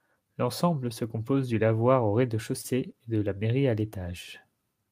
L'ensemble se compose du lavoir au rez-de-chaussée et de la mairie à l'étage.